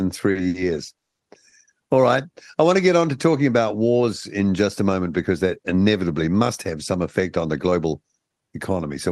three years. All right. I want to get on to talking about wars in just a moment because that inevitably must have some effect on the global economy. So